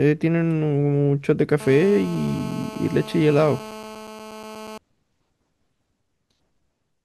eh, tienen un shot de café y, y leche y helado.